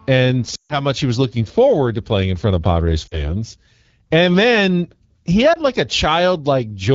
and said much he was looking forward to playing in front of Padres fans. And then he had like a childlike